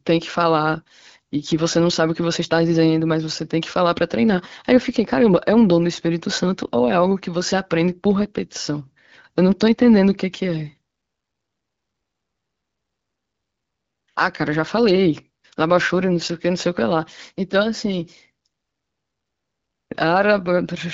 tem que falar e que você não sabe o que você está dizendo, mas você tem que falar para treinar. Aí eu fiquei, caramba, é um dom do Espírito Santo ou é algo que você aprende por repetição? Eu não tô entendendo o que que é. Ah, cara, já falei. Labachura, não sei o que, não sei o que lá. Então, assim, araba...